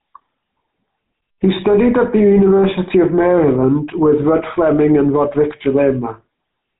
He studied at the University of Maryland with Rudd Fleming and Roderick Jellema.